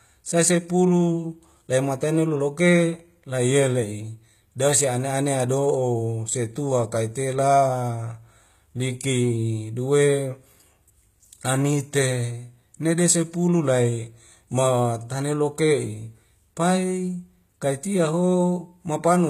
sai sepulu lematena lulu loke layele'i dause ane anea edo'o setuak kai te la niki duwe anite nede sepulu lai mah tane loke'i pai kaitia ho mapanua